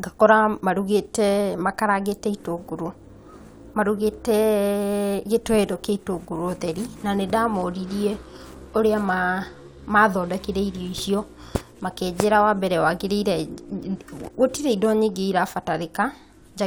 ngakora marugĩte makarangĩte itũngũrũ, marugĩte kĩtoero kĩa itũngũrũ theri na nĩndamoririe ũrĩa mathondekire irio icio, makĩnjĩra wa mbere wagĩrĩire, gũtirĩ indo nyingĩ irabatarĩka,